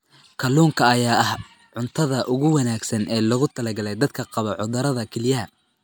Kalluunka ayaa ah cuntada ugu wanaagsan ee loogu talagalay dadka qaba cudurrada kelyaha.